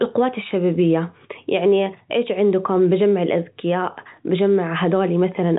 القوات الشبابية، يعني إيش عندكم؟ بجمع الأذكياء، بجمع هادول مثلاً